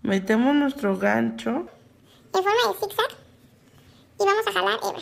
metemos nuestro gancho en forma de zigzag y vamos a jalar hebra